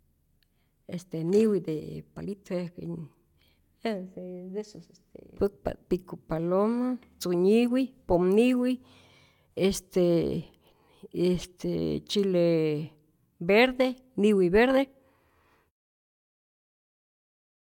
este niwi de palito mpäkpa't pico paloma, tzunyiwi, popniwi, este este chile verde niwi verde y este y